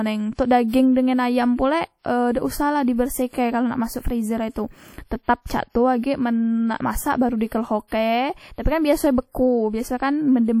koneng tok dageng dengan ayam pulek e dak usahlah dibersihke kalo nak masok freezer e tu tetap cak tu agek men nak masak baru di kleho ke tapi kan biasoe beku biasoe kan men dem